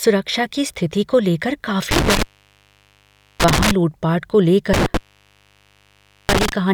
सुरक्षा की स्थिति को लेकर काफी लूट पाट को ले कर कहानियाँ